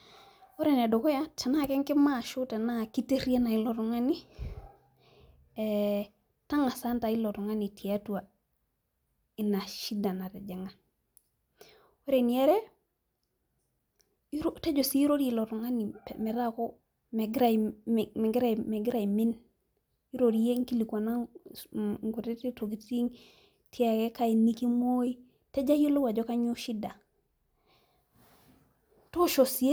ore enedukuya tenaa kenkima naaji ashu tenaa kiteria naa tang'asa intau ilotung'ani tiatua inashida natijing'a , ore eniare naa tejo siiyie airorie ilotung'ani metaa megira aimin irorie inkilikuana inkutiti tokitin, tiaki kaji nikimoi niyiolou ajo kanyio shida toosho sii